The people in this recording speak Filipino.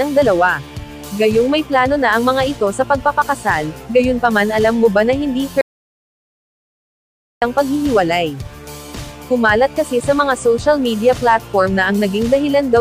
ng dalawa. Gayong may plano na ang mga ito sa pagpapakasal, gayon pa man alam mo ba na hindi third kanilang paghihiwalay. Kumalat kasi sa mga social media platform na ang naging dahilan daw